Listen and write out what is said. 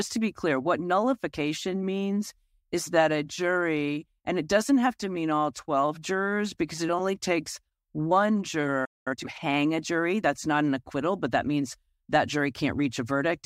just to be clear, what nullification means is that a jury, and it doesn't have to mean all 12 jurors because it only takes one juror to hang a jury. That's not an acquittal, but that means that jury can't reach a verdict